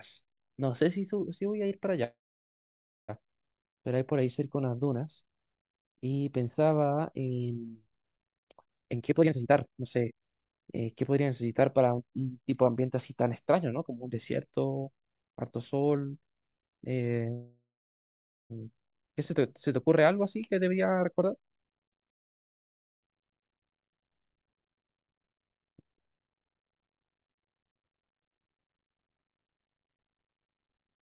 No sé si, su- si voy a ir para allá, pero hay por ahí cerca unas dunas y pensaba en, en qué podría necesitar, no sé, eh, qué podría necesitar para un, un tipo de ambiente así tan extraño, ¿no? Como un desierto, harto sol. eh, ¿qué se te, se te ocurre algo así que debería recordar?